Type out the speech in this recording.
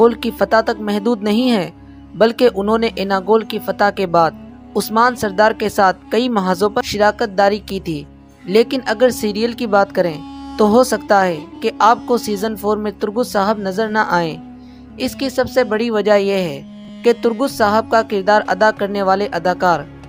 की फतह तक महदूद नहीं है बल्कि उन्होंने एनागोल की फतह के बाद उस्मान सरदार के साथ कई महाजों पर शिरकत दारी की थी लेकिन अगर सीरियल की बात करें तो हो सकता है कि आपको सीज़न फोर में तुर्गु साहब नज़र ना आए इसकी सबसे बड़ी वजह यह है कि तुर्गु साहब का किरदार अदा करने वाले अदाकार